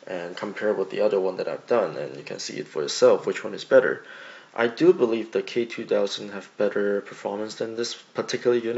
and compare with the other one that I've done, and you can see it for yourself which one is better. I do believe the K2000 have better performance than this particular unit